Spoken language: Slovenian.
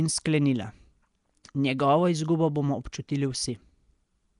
In sklenila: 'Njegovo izgubo bomo občutili vsi.